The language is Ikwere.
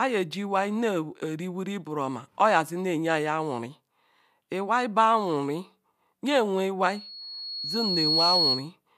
he riwuri bwoma azineyam awori iwai bu awari me we iwai zim we awari